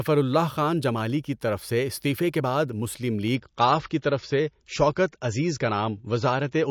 ظفر اللہ خان جمالی کی طرف سے استعفٰے کے بعد مسلم لیگ ق کی طرف سے شوکت عزیز کا نام وزارتِ